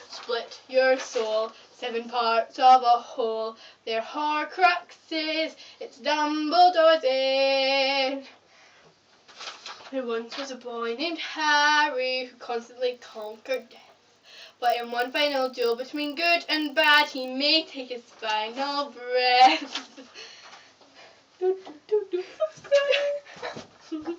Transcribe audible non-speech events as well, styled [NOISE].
split your soul. Seven parts of a whole. They're Horcruxes. It's Dumbledore's in. There once was a boy named Harry who constantly conquered death. But in one final duel between good and bad, he may take his final breath. [LAUGHS]